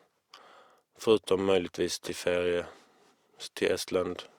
Foruten muligvis til ferie s til Estland,